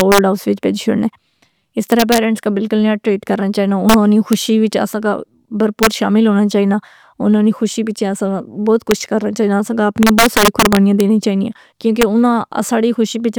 اولڈ ہاؤس وچ پیجی شوڑنے۔ اس طرح پیرنٹس کا بلکل نیا ٹریٹ کرنا چائینا۔ انہوں نی خوشی وچ اسا کا بھرپور شامل ہونا چائینا، اناں نی خوشی پچھے اساں کا بہت کچھ کرنا چائینا، اساں کا اپنیاں ساریاں قربانیاں دینی چائینیاں۔ کیونکہ اناں اساڑی خوشی پچھے